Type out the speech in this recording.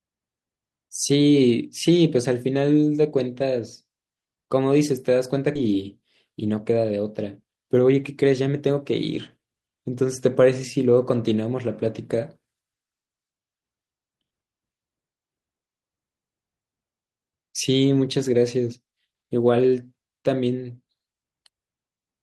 Sí, sí, pues al final de cuentas, como dices, te das cuenta y, y no queda de otra. Pero oye, ¿qué crees? Ya me tengo que ir. Entonces, ¿te parece si luego continuamos la plática? Sí, muchas gracias. Igual también,